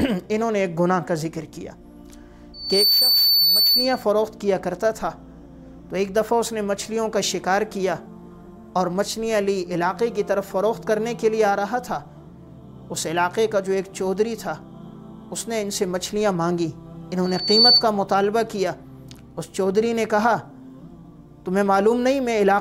इन्होंने एक गुनाह का जिक्र किया कि एक शख्स मछलियाँ फ़रोख्त किया करता था तो एक दफ़ा उसने मछलियों का शिकार किया और मछलियाँ ली इलाके की तरफ फ़रोख्त करने के लिए आ रहा था उस इलाके का जो एक चौधरी था उसने इनसे मछलियाँ मांगी इन्होंने कीमत का मुतालबा किया उस चौधरी ने कहा तुम्हें मालूम नहीं मैं इलाके